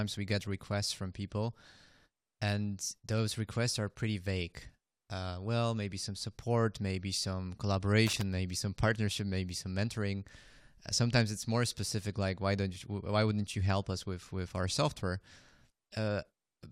we get requests from people, and those requests are pretty vague. Uh, well, maybe some support, maybe some collaboration, maybe some partnership, maybe some mentoring. Uh, sometimes it's more specific, like why don't you, why wouldn't you help us with with our software? Uh,